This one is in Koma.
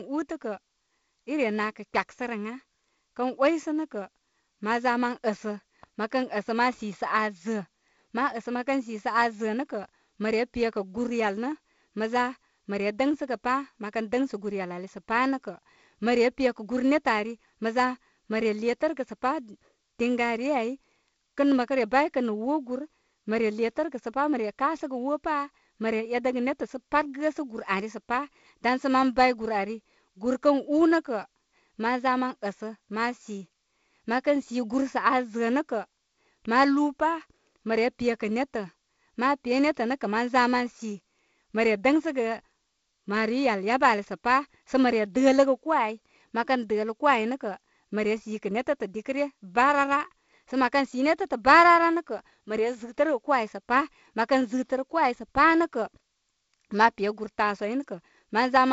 ūūtə' kə' i nakə kpyeksərəga. Kən oysə' nə'kə' mā za mən əsə. Məkən əsə ma sisə aa zə'ə'. Ma əsə mə kən sisə aa zə'ə' nə' kə' mə pekə gur yal nə' ma za mə re dəŋsə pa'. Məkən dəŋsə gur yal ali sə pa' nə' kə mə re pe kə' gur netə ari mə za mə re letərigə sə pa' tiŋgarii ai, kən mə kə re baykə nə' woo gūr mə re letərə gə sə pa. Mə re kasəgə woo pa'. Mə re edəgə netə' sə pat gəsə gūr ari sə pa'. dan sə mə bay gur ari. Gur kə ūū nə' kə' mə zamən əsə ma si. Mə kən si gur sə aa, zə'ə' nə' kə, ma lūū pa' mə re pe kə' netə. Ma pe netə nə kə mən za mən si. Mə re dəŋsagə marii yal yabə ali sə pa sə mə re dələ koo ai. Mə kən dələ koo ai nə kə, mə re sitəgə netətə dikə' barara. Sə mə kən si netətə bararara nə kə mə zɨtərəgə koo ai sə pa'. Mə kən zɨtərə koo aisə pa nə' kə', ma pe gur tasuwai nə' kə' mən za mə